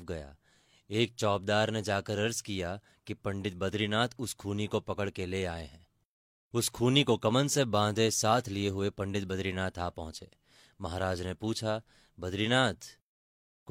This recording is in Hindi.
गया एक चौबदार ने जाकर अर्ज किया कि पंडित बद्रीनाथ उस खूनी को पकड़ के ले आए हैं उस खूनी को कमन से बांधे साथ लिए हुए पंडित बद्रीनाथ आ पहुंचे महाराज ने पूछा बद्रीनाथ